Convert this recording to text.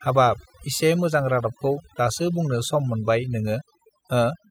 हाबाब इसे मोजां रादाबखौ दासो बुंनो सम मोनबाय नोंङो हो